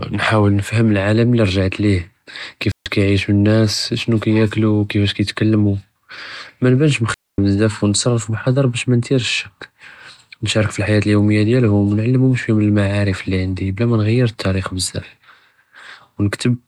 נְחַאוֶול נְפְהַם לְעָאלֶם אַרְגַ׳עְת לִיה، כִּיפַאש כִּיַעִישוּ נַאס، אַשְנוּ כִּיַאכְּלוּ כִּיפַאש כִּיתְכַּלְמוּ، מַנְבַּאש מֻכְתַלֶף בְּזַאף וּנְתְצַרַּף בִּחְ׳דַר בַּאש מַנְתִירְש שַכּ، נְשַארֶכּ לְחְיַאה לְיוּמִיַּה דִיַאלְהֻם، וּנְעַלְּמְהֻם שְוִיַּה מִלְמַעָארֶף לִעַנְדִי، בְּלַא מַנְעַ׳יֶּר טְרִיק בְּזַאף، וּנְכְּתֶּב